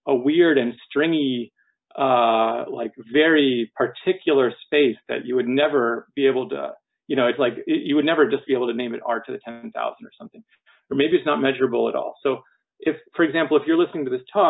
a weird and stringy, uh, like very particular space that you would never be able to, you know, it's like you would never just be able to name it R to the 10,000 or something. Or maybe it's not measurable at all. So if, for example, if you're listening to this talk